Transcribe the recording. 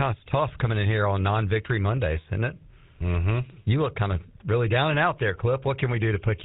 kind of tough coming in here on non victory Mondays, isn't it? Mm-hmm. You look kind of really down and out there, Clip. What can we do to pick